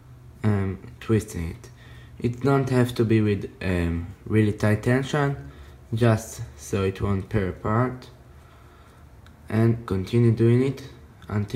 um, twisting it it don't have to be with um, really tight tension just so it won't tear apart and continue doing it until